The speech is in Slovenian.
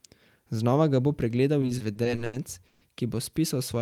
Znova ga bo pregledal izvedenec, ki bo spisal svoje